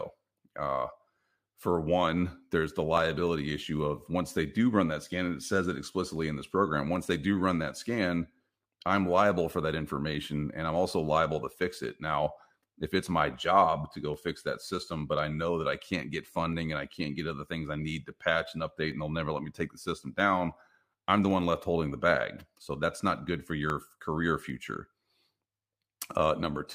Uh, for one, there's the liability issue of once they do run that scan, and it says it explicitly in this program, once they do run that scan, I'm liable for that information and I'm also liable to fix it. Now, if it's my job to go fix that system, but I know that I can't get funding and I can't get other things I need to patch and update, and they'll never let me take the system down I'm the one left holding the bag. So that's not good for your career future. Uh, number